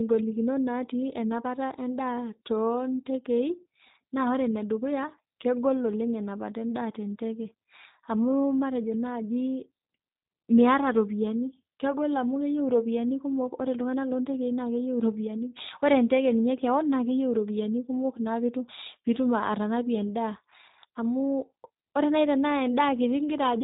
golikinot natii enapata endaa tontekei, naa ore enedukuya, kegol oleng enapata endaa tenteke. Amu matejo naji miata ropiyiani, kegol amu keyieu iropiyiani kumok ore iltung'anak lontekei na keyieu iropiyiani, ore enteke ninye keon, na keyieu iropiyiani kumok naa pitum atanapie endaa amu ore nai enaa endaa kiti igira ajo